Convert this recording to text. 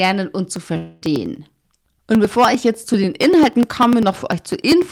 lernen und zu verstehen. Und bevor ich jetzt zu den Inhalten komme, noch für euch zur Info, wir